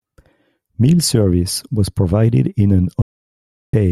Meal service was provided in an cafe,